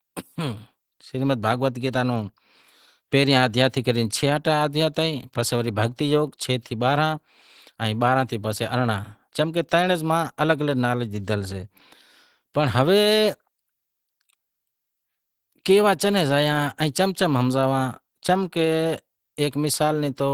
شریمد بھگوت گیتا روں پہریا ادھیا سیں لے کر چھٹا ادھیا تائیں پسے وری بھگتی یوگ چھ سیں بارنہں ائیں پسے بارانہں سیں ارڑنہں چمکہ ترن ماں الگ الگ نالیج زڑشےپنڑ ہوے کیوا کنیں زایاں ان چم چم ہمزاواں چمکہ ایک مثال کے